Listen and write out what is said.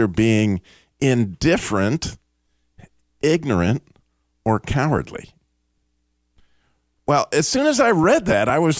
being indifferent ignorant, or cowardly. Well, as soon as I read that, I was